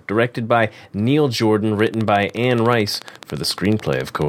Directed by Neil Jordan, written by Anne Rice, for the screenplay, of